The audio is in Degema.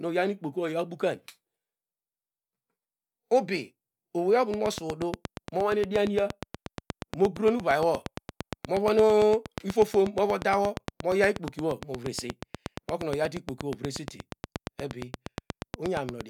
nu yan ikpokiwo oyabukam ubi owei ovu nu mosuwo udu onwane dianya mo kron uvaywo mo vanu ifofom mo dawo mo yaw ikpoki wo movrese oknu oyawte ikpokiwo ovresete ebi unyam